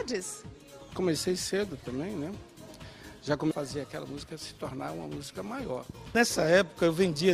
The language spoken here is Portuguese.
Comecei cedo também, né? já como fazer aquela música se tornar uma música maior. Nessa época eu vendia